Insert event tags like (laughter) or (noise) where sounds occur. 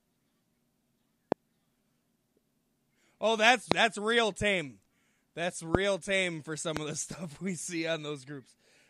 Oh, that's that's real tame. That's real tame for some of the (laughs) stuff we see on those groups.